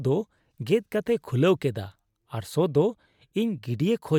ᱫᱚ ᱜᱮᱫ ᱠᱟᱛᱮᱭ ᱠᱷᱩᱞᱟᱹᱣ ᱠᱮᱫᱟ ᱟᱨ ᱥᱚᱼᱫᱚ ᱤᱧ ᱜᱤᱰᱤᱭ ᱠᱷᱚᱡ